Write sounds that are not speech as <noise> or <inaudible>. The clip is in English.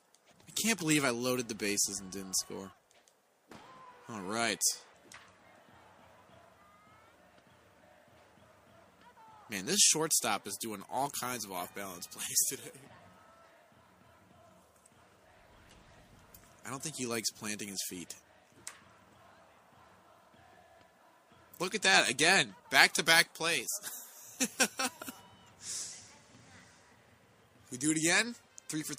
I can't believe I loaded the bases and didn't score. All right. Man, this shortstop is doing all kinds of off-balance <laughs> plays today. I don't think he likes planting his feet. Look at that again. Back-to-back -back plays. <laughs> <laughs> we do it again? Three for